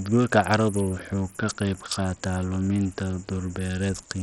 guurka carradu wuxuu ka qayb qaataa luminta dhul-beereed